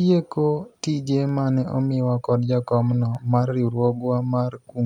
watieko tije mane omiwa kod jakom no mar riwruogwa mar kungo